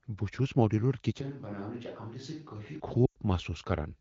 بہٕ چھس modular kitchen بناونٕچہ عملہ سۭتۍ کٲفی خوف محسوس کران۔